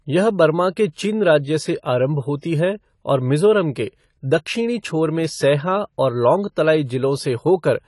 यह बर्मा के चिन राज्य से आरंभ होती है और मिजोरम के दक्षिणी छोर में सैहा और लॉंगतलाई जिलों से होकर